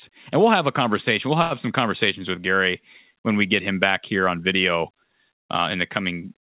And we'll have a conversation. We'll have some conversations with Gary when we get him back here on video uh, in the coming